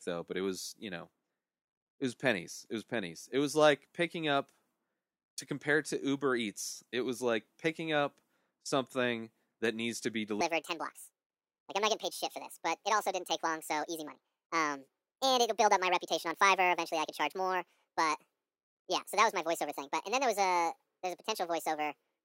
though, but it was you know, it was pennies. It was pennies. It was like picking up to compare to Uber Eats. It was like picking up something that needs to be delivered ten blocks. Like I'm not getting paid shit for this, but it also didn't take long, so easy money. Um, and it'll build up my reputation on Fiverr. Eventually, I could charge more, but yeah. So that was my voiceover thing. But and then there was a there's a potential voiceover